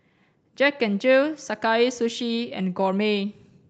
Jack N Jill Sakae Sushi and Gourmet